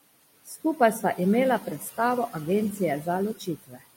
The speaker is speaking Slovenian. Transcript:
Skupaj sva imela predstavo Agencija za ločitve.